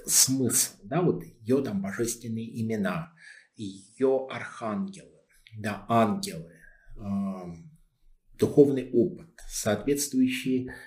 смысл. Да, вот ее там божественные имена, ее архангелы, да, ангелы, духовный опыт, соответствующие